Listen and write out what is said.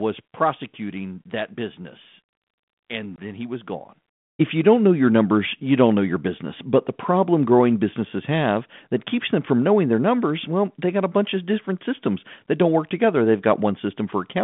was prosecuting that business. And then he was gone. If you don't know your numbers, you don't know your business. But the problem growing businesses have that keeps them from knowing their numbers, well, they got a bunch of different systems that don't work together. They've got one system for